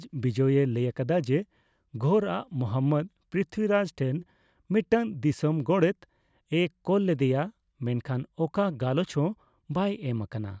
ᱵᱤᱡᱚᱭᱮ ᱞᱟᱹᱭ ᱟᱠᱟᱫᱟ ᱡᱮ, ᱜᱷᱳᱨᱼᱟᱜ ᱢᱩᱦᱚᱢᱢᱚᱫ ᱯᱨᱤᱛᱷᱤᱨᱟᱡ ᱴᱷᱮᱱ ᱢᱤᱫᱴᱟᱝ ᱫᱤᱥᱚᱢ ᱜᱳᱰᱮᱛᱮ ᱠᱳᱞ ᱞᱮᱫᱮᱭᱟ, ᱢᱮᱱᱠᱷᱟᱱ ᱚᱠᱟ ᱜᱟᱞᱚᱪ ᱦᱚᱸ ᱵᱟᱭ ᱮᱢ ᱟᱠᱟᱱᱟ ᱾